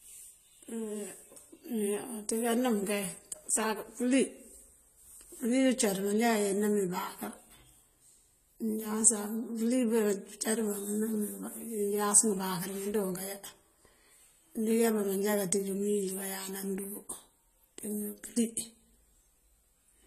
Úuyoo ţí kanëm kay sak pëlí, pëlí ducat manjá kayá inëm ibáakër, manjá sak pëlí bika cáţ bá ngëyáas ngëbáakër ngídookayá. Ndúyába manjá kaţíj umil kayanandugu ţi pëli.